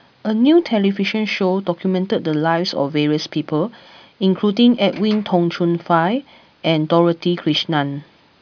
a new television show documented the lives of various people including Edwin Tong Chun Fai and Dorothy Krishnan